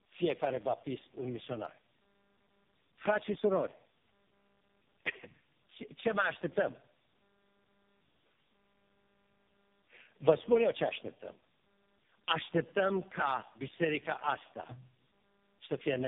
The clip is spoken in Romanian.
fiecare baptist un misionar. Frați și surori, ce mai așteptăm? Vă spun eu ce așteptăm. Așteptăm ca biserica asta să fie